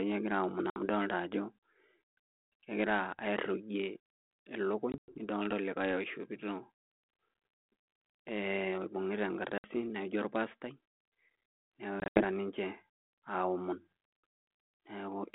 egira aomon idolta ajo kegira airugie ilikuny didollta likae oibungita enkardasi naijo orpaastai neaku kegira ninche aomon